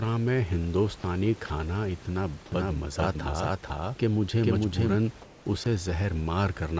میں ہندوستانی کھانا اتنا بدمزہ تھا کہ مجھے مجبوراً اسے زہر مار کرنا